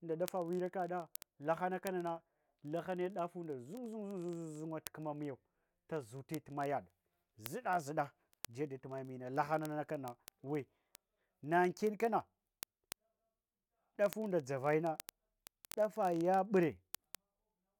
nda ɗafa wurakaɗa lahana kanana lahane ɗahunda dʒunʒdungma tu kam miyo. Tadʒuti tu mayaɗ dʒuɗa dʒuɗa jeb dat mai mina laha kanana ui na ankenka ɗafund dʒavaina, ɗafa yabre,